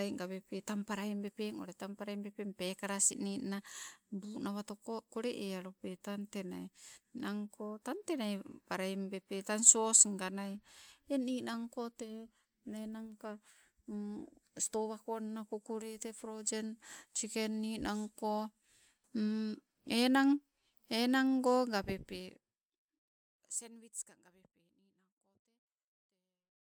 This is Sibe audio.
gawape tang praim bepeng tang plaim bepeng pekala asin ninang buu nawatoko kole ealupe tang tenai ninangko tang tenai plaim bepee tan soi sosinganai. Eng ninangko te enang ka stowa konna kokole te, prozen siken ninangko enang, enango gawepe senwits ka gawepe ninangko tee te,